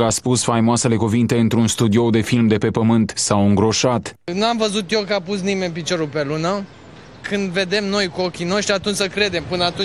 a spus faimoasele cuvinte într-un studio de film de pe pământ s-au îngroșat. N-am văzut eu că a pus nimeni piciorul pe lună când vedem noi cu ochii noștri, atunci să credem. Până atunci...